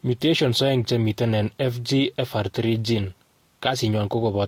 Mutations oeng chemiten en FGFR3 gene kasinywan ko kopoto